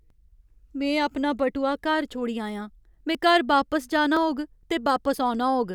में अपना बटुआ घर छोड़ी आया आं। में घर बापस जाना होग ते बापस औना होग।